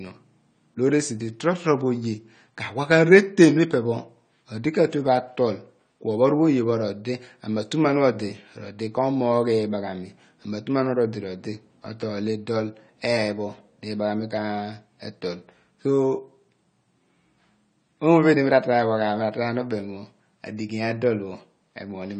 loor esi di totrobo oye ka wa ghan reten di odi ka tie bo atol ku ophonripho odi r amqtumqn pho odi r odi ootol li dol eepho iibaghami re told so oomo pho idi mi ra try ghan bo oghaaph mi ra bem ghan idum mo adi get adol pho emoogh ni